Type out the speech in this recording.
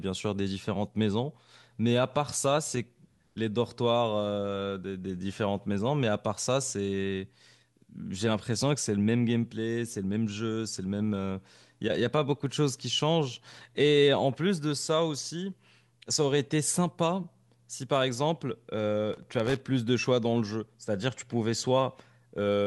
bien sûr, des différentes maisons. Mais à part ça, c'est les dortoirs euh, des, des différentes maisons, mais à part ça, c'est j'ai l'impression que c'est le même gameplay, c'est le même jeu, c'est le même. Il n'y a, y a pas beaucoup de choses qui changent. Et en plus de ça aussi, ça aurait été sympa si par exemple euh, tu avais plus de choix dans le jeu. C'est-à-dire que tu pouvais soit,